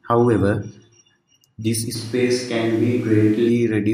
However, this space can be greatly reduced